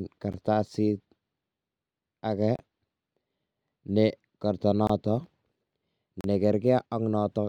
kartasit ake ne kato notok nekerke ak notok